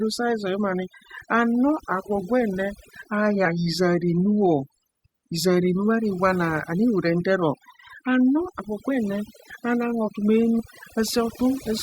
roso izoi mani haa noo agwa gwem aa yaa hizaa renub o. hizaa renu are iwanaa ani horaa ntaaro. ha noo. agwo gwen ne anaa hotum aenu asee odu.